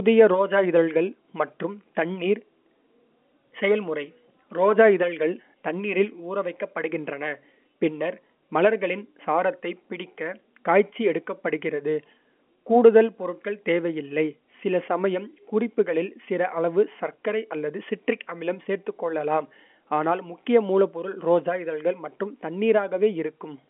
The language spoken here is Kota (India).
புதிய ரோஜா. இதழ்கள் மற்றும் தண்ணீர். செயல்முறை ரோஜா இதழ்கள் தண்ணீரில். ஊறவைக்கப்படுகின்றன பின்னர் மலர்களின். சாரத்தைப் பிடிக்க காய்ச்சி எடுக்கப்படுகிறது. கூடுதல் பொருட்கள் தேவையில்லை: சில சமையல். குறிப்புகளில் சிறிய அளவு சர்க்கரை அல்லது சிட்ரிக். அமிலம் சேர்த்துக் கொள்ளலாம் ஆனால் முக்கிய. மூலப்பொருள் ரோஜா இதழ்கள் மற்றும் தண்ணீராகவே இருக்கும்.